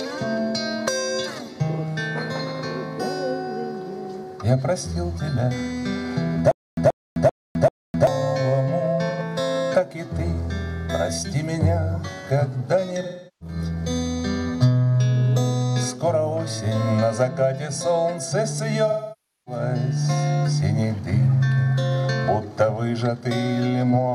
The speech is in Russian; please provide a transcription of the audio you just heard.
Я простил тебя, по-новому, так и ты, прости меня когда-нибудь скоро осень, на закате солнце съежилось в синей дымке, будто выжатый лимон.